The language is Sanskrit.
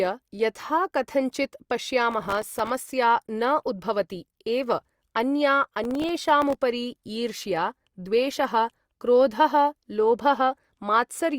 यथाकथञ्चित् पश्यामः समस्या न उद्भवति एव अन्या अन्येषामुपरि ईर्ष्या द्वेषः, क्रोधः, लोभः, मात्सर्य